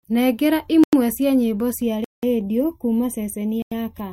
nengera imwe cia nyĩmbo cia rĩndiũ kuuma ceceni ya kass